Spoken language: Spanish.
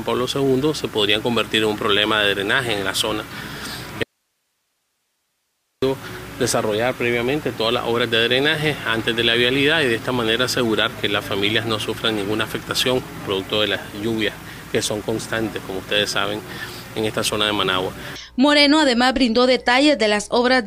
Pablo II, se podrían convertir en un problema de drenaje en la zona. Es desarrollar previamente todas las obras de drenaje antes de la vialidad y de esta manera asegurar que las familias no sufran ninguna afectación producto de las lluvias que son constantes, como ustedes saben en esta zona de Managua. Moreno además brindó detalles de las obras